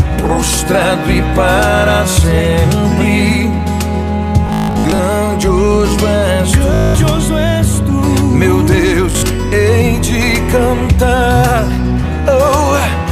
prostrado e para sempre grande os cantar. Oh,